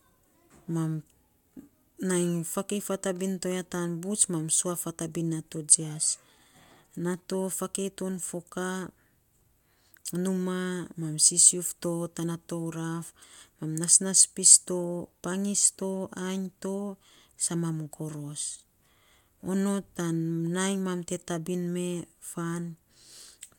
Nai fakei fatabiny toya tan buts, mam sua fatabin nato jias naa to fakei ton foka numaa tana touraf, mam nasnas pis to pangis to ainy to, sa mam goros, onot non tan nainy mam te tabin me faan tana touraf.